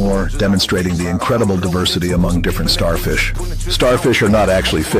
more, demonstrating the incredible diversity among different starfish. Starfish are not actually